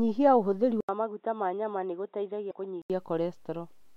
Kũnyihia ũhũthĩri wa maguta ma nyama nĩ gũteithagia kũnyihia kolestro.